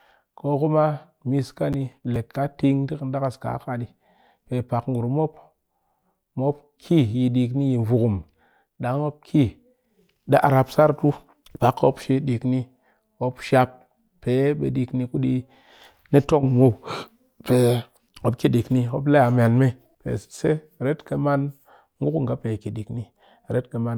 Ko kuma miss ka ni lee ka ting ti ka ndakas kaa ɗii, pe pak ngurum mop, mop ki yi ɗik ni yi vukum dang mop ki ɗi arap tsar tu, pak mop shi ɗik ni, mop shap pe ɓe ɗik ni kuɗi ni tong muw, mop ki ɗik ni mop lee a maan me, pe sise ret ka maan ngu ku nga pe ki ɗik ni ret ka maan